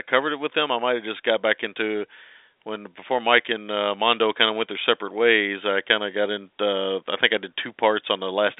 have covered it with them. I might have just got back into when before Mike and uh, Mondo kind of went their separate ways. I kind of got in. Uh, I think I did two parts on the Last